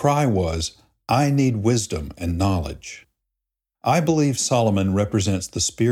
cry was, I need wisdom and knowledge. I believe Solomon represents the spirit